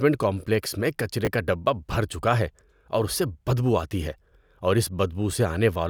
complex میں کچرے کا ڈبہ بھر چکا ہے اور اس سے بدبو آتی ہے اور اس بدبو سے آنے والوں